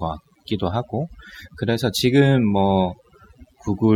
것 같기도 하고 그래서 지금 뭐 구글